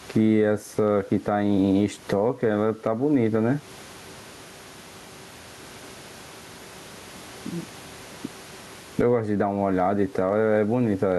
que essa que tá em, estoque, ela tá bonita, né? Eu gosto de dar uma olhada e tal, é, é bonita